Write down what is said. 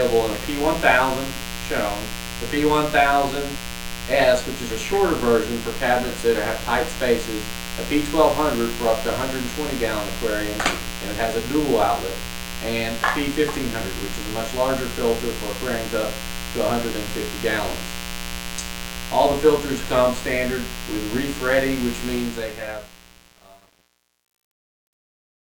available in a P1000, shown, the P1000S, which is a shorter version for cabinets that have tight spaces, a P1200 for up to 120 gallon aquariums, and it has a dual outlet, and P1500, which is a much larger filter for aquariums up to 150 gallons. All the filters come standard with reef ready, which means they have um, three quarter inch